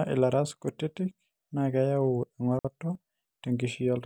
ilaras kutitik, naa keyau eng'oroto te nkishui